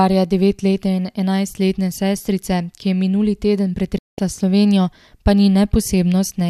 devetletne in enajstletne sestrice, ki je minuli teden pretresla Slovenijo, pa ni ne posebnost